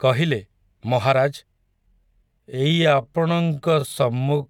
କହିଲେ, 'ମହାରାଜ୍, ଏଇ ଆପଣଙ୍କ ସମ୍ମୁଖରେ,